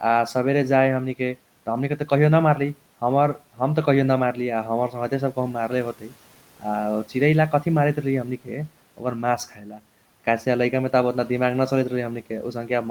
आ सबेरे जाई हमनिके त हमनिके त कैह्यो न मारली, हमर हम् त कैह्यो न मारली, हमर संगतिया सब कहु मारले होतै । आ चिरैला कथीले मारैत रहली हमनिके ओकर मास खाईला काहेसे लैकामे त अब ओत्ना दिमाग न चलैत रहै हमनिके आसंके